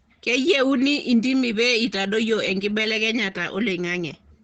keyieuni indimi pe itadoyio enkibelekenyata oloingange